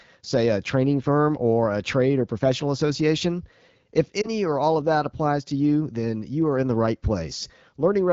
say a training firm or a trade or professional association? If any or all of that applies to you, then you are in the right place. Learning